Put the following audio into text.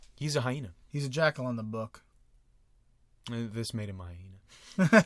He's a hyena. He's a jackal in the book. Uh, this made him a hyena.